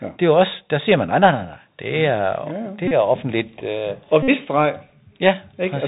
Ja. Det er også, der siger man, nej, nej, nej, nej. Det mm. er, ja, ja. det er offentligt. Øh, og hvis streg. Ja, ikke? Altså præcis,